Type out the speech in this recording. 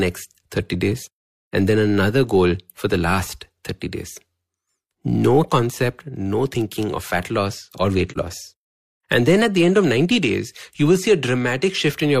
next 30 days and then another goal for the last 30 days. No concept, no thinking of fat loss or weight loss. And then at the end of 90 days, you will see a dramatic shift in your